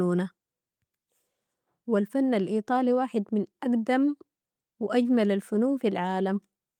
فنونها و الفن الإيطالي واحد من اقدم و اجمل الفنون في العالم